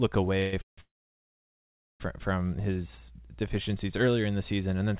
look away from from his deficiencies earlier in the season. And then